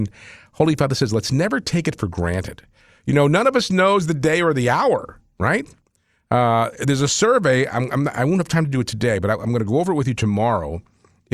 Holy Father says, let's never take it for granted. You know, none of us knows the day or the hour, right? Uh, there's a survey. I'm, I'm, I will not have time to do it today, but I, am going to go over it with you tomorrow.